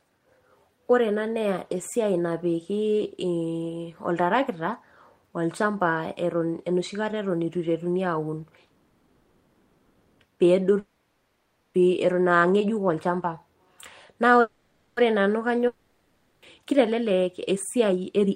Orena naa esiai napiki ii oltarakita olchamba eton enoshikata eton eitu eiteruni aun peedotu eton [aa] ng'ejuk olchamba. Naa ore nanu kanyorr keiteleleek esiai